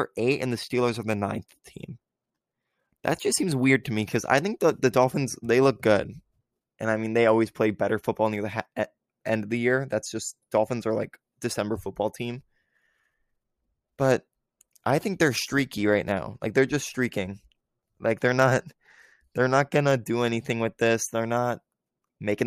eight, and the Steelers are the ninth team. That just seems weird to me because I think the, the Dolphins they look good, and I mean they always play better football near the ha- end of the year. That's just Dolphins are like December football team, but I think they're streaky right now. Like they're just streaking, like they're not they're not going to do anything with this. They're not making